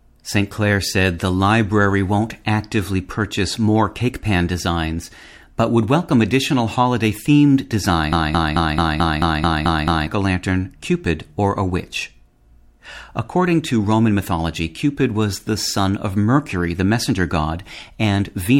St. Clair said the library won't actively purchase more cake pan designs, but would welcome additional holiday themed designs, jack o' lantern, Cupid, or a witch. According to Roman mythology, Cupid was the son of Mercury, the messenger god, and